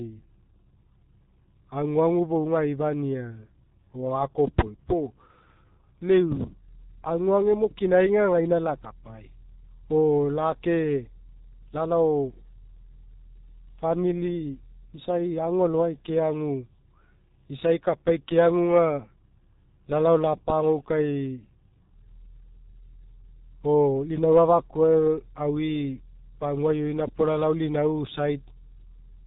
aguagu fouga aifania mo gakoa kopoi. Puo lau eu aguagemo kinai aga gaina lakapai o lake lalao famili, isai agualogai keagu isai kapai keagu aga lalao lapaogaikai o lau inau afakuai aui pagua ioina puo lalao lau inau side.